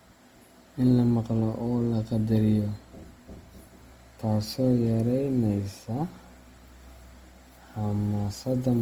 in la maqlo oo la qadariyo, taasoo yareyneysa xamaasadda